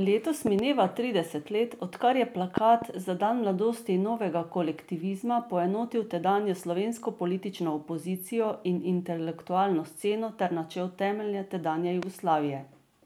Letos mineva trideset let, odkar je plakat za dan mladosti Novega kolektivizma poenotil tedanjo slovensko politično opozicijo in intelektualno sceno ter načel temelje tedanje Jugoslavije.